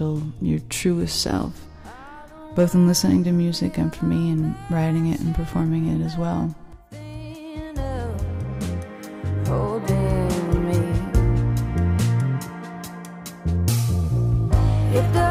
your truest self, both in listening to music and for me in writing it and performing it as well. If the